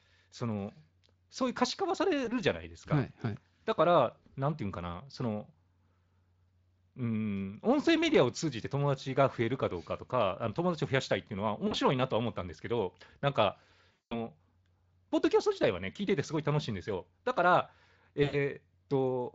そのそういう可視化はされるじゃないですか、だから何て言うんかなそのうん音声メディアを通じて友達が増えるかどうかとかあの友達を増やしたいっていうのは面白いなとは思ったんですけどなんかポッドキャスト自体はね聞いててすごい楽しいんですよだからえー、っと